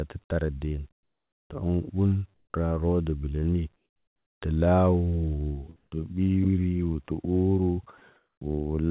yatu taraden, to oŋg uŋg raro de bəle ni. Tə laww, to ɓiri wo to ooro. Woo,